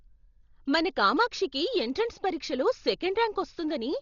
మన కామాక్షికి ఎంట్రన్స్ పరీక్షలో సెకండ్ ర్యాంక్ వస్తుందని